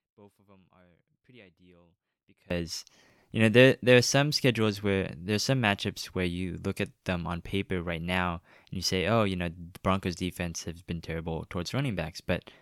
because you know there there are some schedules where there's some matchups where you look at them on paper right now and you say, oh, you know, the Broncos defense has been terrible towards running backs, but